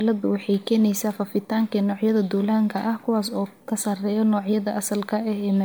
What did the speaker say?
cimiladu waxay keenaysaa faafitaanka noocyada duullaanka ah, kuwaas oo ka sarreeya noocyada asalka ah ee